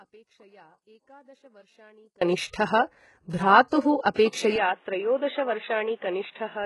कनिष्ठः, भ्रातुः अपेक्षया त्रयोदश वर्षाणि कनिष्ठः